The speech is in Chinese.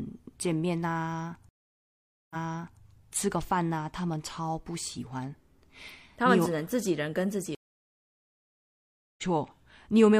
见面呐，吃个饭呐，他们超不喜欢。他们只能自己人跟自己错，你有没有